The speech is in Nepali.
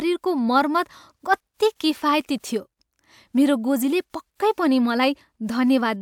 शरीरको मरम्मत कति किफायती थियो, मेरो गोजीले पक्कै पनि मलाई धन्यवाद